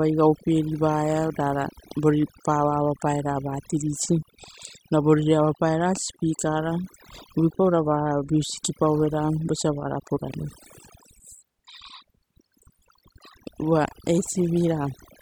vai vaia. Ra voari paua avapa pere vatirisi. Ra voa rire avapape, sipikara ra uvuipai, ra vira ia viusikipau vere rara vara purari. Esiviraga.